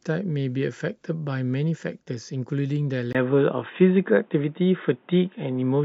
appetite may be affected by many factors including their level of physical activity fatigue and